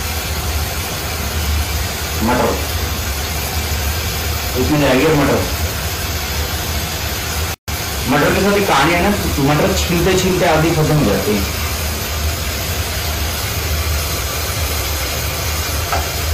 मटर इसमें जाएगी मटर मटर के साथ एक कहानी है ना मटर छीलते छीलते आधी खत्म हो जाती है